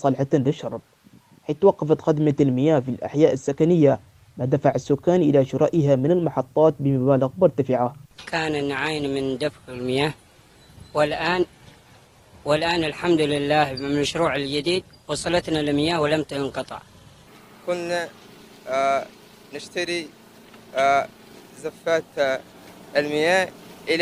صالحة للشرب حيث توقفت خدمة المياه في الأحياء السكنية ما دفع السكان إلى شرائها من المحطات بمبالغ مرتفعة كان نعاين من دفع المياه والآن والآن الحمد لله بالمشروع الجديد وصلتنا المياه ولم تنقطع كنا آه، نشتري آه، زفات آه، المياه